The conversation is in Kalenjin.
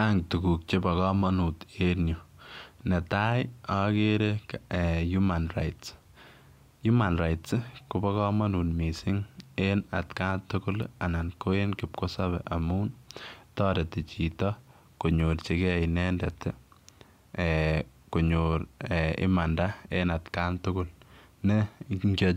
Chang tugug chebo komonut eng Yu netai agree human rights, human rights Kobo komonut mising en atkan tugul ana en kipkosop amun toreti chito konyorchingei imanda atkkan tugul ne ngeyochi